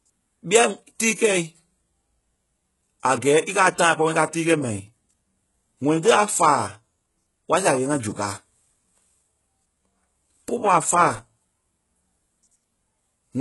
ɓîa tii kɛi a gɛɛ í kaa a time gɔlɔŋ íkaa tii kɛi mɛi ŋ̀ɔnii tí a faa watch sii a kɛ̀ íyee-ŋa zu kaa. Popo a faa.